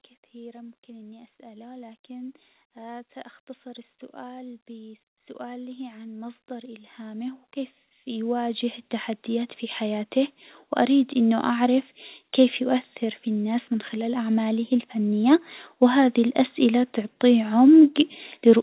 كثيرة ممكن إني أسألها، لكن سأختصر السؤال بسؤالي عن مصدر إلهامه وكيف يواجه التحديات في حياته، وأريد إنه أعرف كيف يؤثر في الناس من خلال أعماله الفنية، و هذه الأسئلة تعطيه عمج